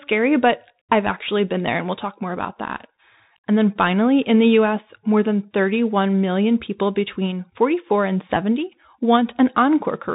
scary, but I've actually been there and we'll talk more about that. And then finally, in the US, more than 31 million people between 44 and 70 want an encore